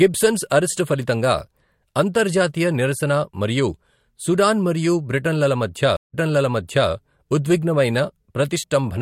Gibbons arrest ఫలితంగా అంతర్జాతీయ నిరసన మరియు సుడాన్ మరియు బ్రిటన్లల మధ్య ఉద్విగ్నమైన ప్రతిష్టంభన